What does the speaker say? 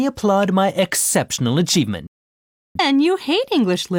applaud my exceptional achievement. Ben, you hate English